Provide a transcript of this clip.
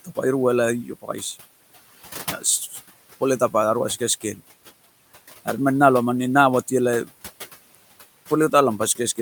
taupe irua ela io pa kaisia, poleu tapa aru sike sikeli. Are nnimani nalo amani nawati elae poletai mampa sike, sikele,